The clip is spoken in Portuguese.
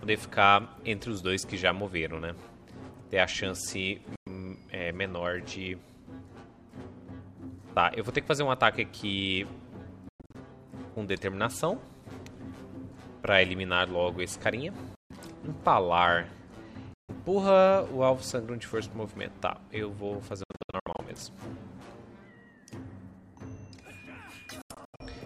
poder ficar entre os dois que já moveram, né? Ter a chance hum, é, menor de... Tá, eu vou ter que fazer um ataque aqui com determinação para eliminar logo esse carinha. Empalar. Empurra o alvo Sangrante de força pro movimento. Tá, eu vou fazer um dano normal mesmo.